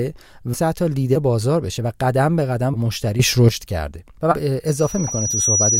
حتی لیدر بازار بشه و قدم به قدم مشتریش رشد کرده و بعد اضافه میکنه تو صحبتش